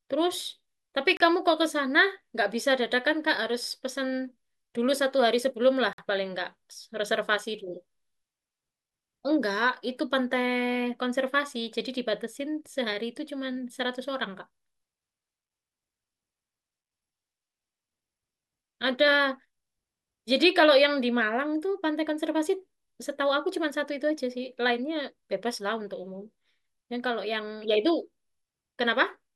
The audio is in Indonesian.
Terus tapi kamu kok ke sana nggak bisa dadakan Kak, harus pesan dulu satu hari sebelum lah paling nggak reservasi dulu. Enggak, itu pantai konservasi. Jadi dibatasin sehari itu cuma 100 orang, Kak. Ada. Jadi kalau yang di Malang tuh pantai konservasi setahu aku cuma satu itu aja sih. Lainnya bebas lah untuk umum. Dan kalau yang ya itu kenapa?